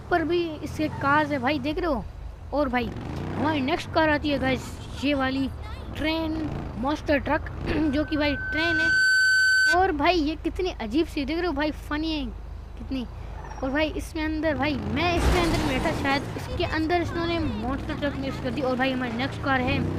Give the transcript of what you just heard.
ऊपर भी इसके कार्स है भाई देख रहे हो और भाई हमारी नेक्स्ट कार आती है गाइस ये वाली ट्रेन मॉस्टर ट्रक जो कि भाई ट्रेन है और भाई ये कितनी अजीब सी देख रहे हो भाई फनी है कितनी और भाई इसमें अंदर भाई मैं इसके अंदर बैठा शायद इसके अंदर इन्होंने मॉन्स्टर ट्रक मिक्स कर दी और भाई हमारी नेक्स्ट कार है